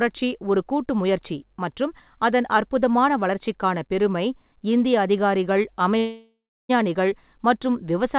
புரட்சி ஒரு கூட்டு முயற்சி மற்றும் அதன் அற்புதமான வளர்ச்சிக்கான பெருமை இந்திய அதிகாரிகள், விஞ்ஞானிகள் மற்றும்